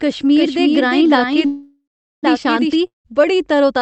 कश्मीर दे ग्राईं लाके दी शांति बड़ी तरोताजा